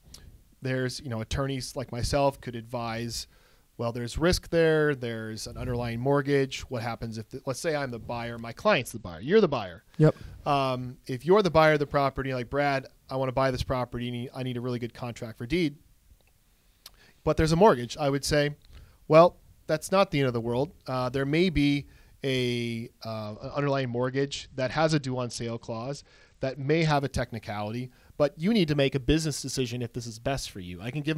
there's you know attorneys like myself could advise well, there's risk there. There's an underlying mortgage. What happens if, the, let's say, I'm the buyer, my client's the buyer, you're the buyer. Yep. Um, if you're the buyer of the property, like Brad, I want to buy this property. I need a really good contract for deed. But there's a mortgage. I would say, well, that's not the end of the world. Uh, there may be a uh, an underlying mortgage that has a due on sale clause that may have a technicality but you need to make a business decision if this is best for you. I can give